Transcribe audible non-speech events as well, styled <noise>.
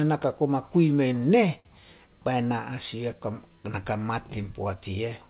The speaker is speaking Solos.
ena ka koma kui mein neh, bai na as yu eh <unintelligible> na ka mat tin poat i eh.